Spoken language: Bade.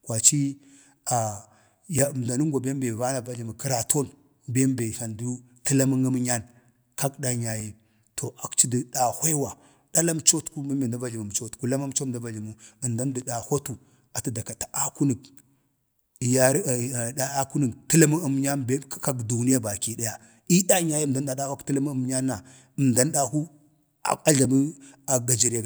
﻿kwaci əndangwa bem be vana va jləmək kəraton bem be cancu təlamən əmnya kag don ya ye to akci da dahwewa dalamcotku təlaməmco əmda va jləmumcotku, əmdan də dahwatu atə da kati akunək akunək təlamən əmnyan be ata kak duniya adahwak talamən əmnyana, əmdan dahu ajləmə ga jəre